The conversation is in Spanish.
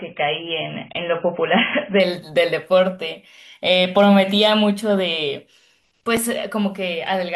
que caí en, en lo popular del, del deporte. Eh, prometía mucho de, pues, eh, como que